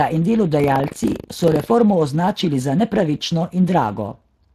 in delodajalci so reformo označili za nepravično in drago.